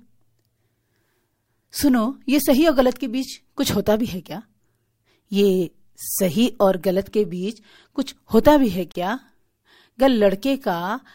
सुनो ये सही और गलत के बीच कुछ होता भी है क्या ये सही और गलत के बीच कुछ होता भी है क्या अगर लड़के का